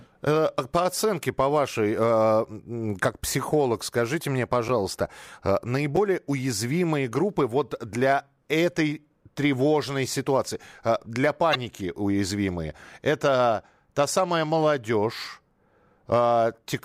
Э, а по оценке, по вашей, э, как психолог, скажите мне, пожалуйста, э, наиболее уязвимые группы вот для этой тревожной ситуации, для паники уязвимые, это та самая молодежь, тиктокер,